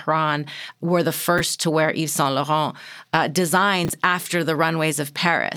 Tehran were the first to where Yves Saint Laurent uh, designs after the runways of Paris.